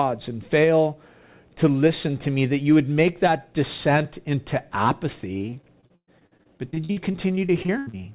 gods and fail to listen to me, that you would make that descent into apathy, but that you'd continue to hear me